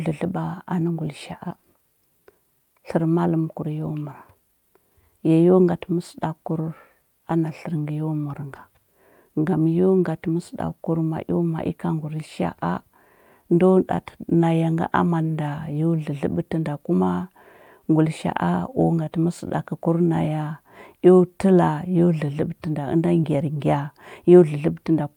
ɗləɗləba anə hgulisha’ tlərə malon kur yo məra yayo ngati məsəɗakur ana tləra nga yo mərə nga ngam yo ngati məsəɗakkur ma eo mai ka ngulisha’a ndoo dati naya ngə amanda yo dlədləba tənda kuma ngulisga’a o ngati məsəda. Kakur naya eo təla yo dlədləba tənda ənɗa gyar ngya yo ɗləɗləbə tənɗa